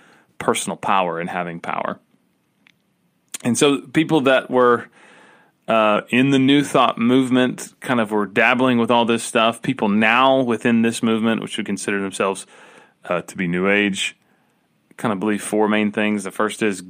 personal power and having power. And so people that were uh, in the New Thought movement kind of were dabbling with all this stuff. People now within this movement, which would consider themselves uh, to be New Age, kind of believe four main things. The first is